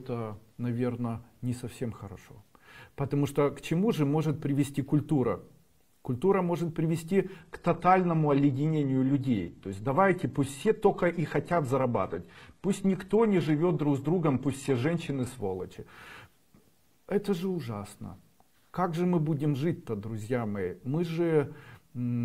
это, наверное, не совсем хорошо. Потому что к чему же может привести культура? Культура может привести к тотальному оледенению людей. То есть давайте, пусть все только и хотят зарабатывать. Пусть никто не живет друг с другом, пусть все женщины сволочи. Это же ужасно. Как же мы будем жить-то, друзья мои? Мы же